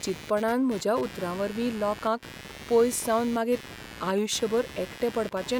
निश्चीतपणान म्हज्या उतरांवरवीं लोकांक पयसावन मागीर आयुश्यभर एकटें पडपाचें